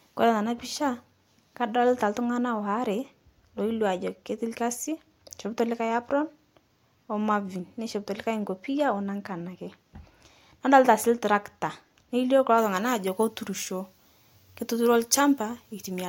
Kore tana pisha kadolita ltung'ana oare, loilio aajo ketii lkasi eishopito likae apron o mavin ,neishopito likae nkopiyia o nankan ake. Nadolita sii ltrakata neilio kulo tung'ana ajo kotursho, ketuturo lchamba eitumiarita